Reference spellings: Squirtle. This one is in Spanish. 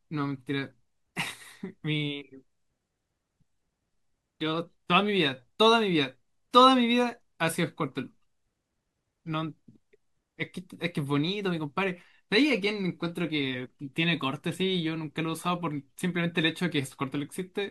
No, mentira. Mi, yo, toda mi vida, toda mi vida, toda mi vida ha sido Squirtle. No, es que, es que es bonito, mi compadre. De ahí a quien encuentro que tiene corte, sí, yo nunca lo he usado por simplemente el hecho de que su corte lo existe,